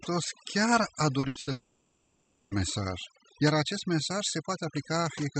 Hristos chiar a dorit să mesaj. Iar acest mesaj se poate aplica fiecare